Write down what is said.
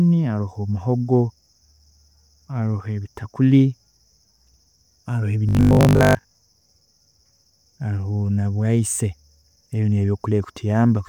haroho muhogo, haroho ebitakuri, haroho ebinyoonga, haroho na bwaise, nibyo ebi ebyokurya ebikutuyamba